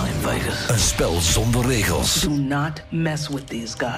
night in Vegas. Een spel zonder regels. Do not mess with these